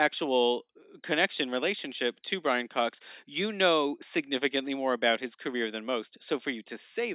actual connection relationship to Brian Cox. You know significantly more about his career than most. So for you to say